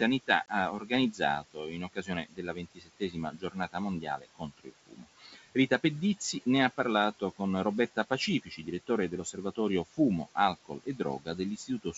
Sanità ha organizzato in occasione della 27 giornata mondiale contro il fumo. Rita Pedizzi ne ha parlato con Roberta Pacifici, direttore dell'osservatorio Fumo, Alcol e Droga dell'Istituto